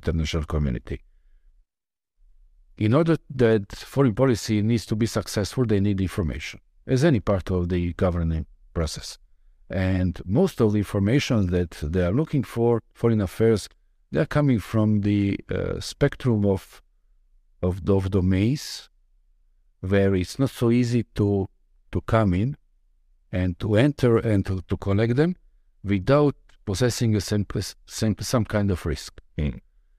international community. In order that foreign policy needs to be successful, they need information, as any part of the governing process. And most of the information that they are looking for, foreign affairs, they are coming from the uh, spectrum of, of, of domains where it's not so easy to to come in and to enter and to, to collect them without possessing a simple, simple, some kind of risk. Mm.